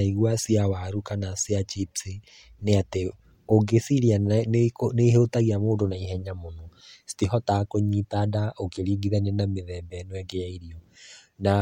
ndanaigua cia waru kana cia chips, nĩ atĩ ũngĩcirĩa nĩihũtagia mũndũ naihenya mũno. Citihotaga kũnyita nda ũkĩringithania na mĩthemba ĩno ĩngĩ ya irio. Na